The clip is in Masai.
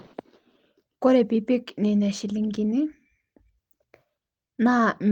ore piipik nena shilingini naa